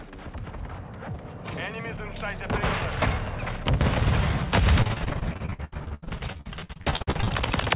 Enemies inside the perimeter.